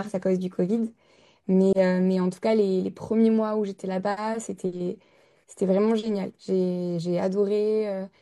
mars à cause du Covid. Mais, euh, mais en tout cas, les, les premiers mois où j'étais là-bas, c'était, c'était vraiment génial. J'ai, j'ai adoré, euh,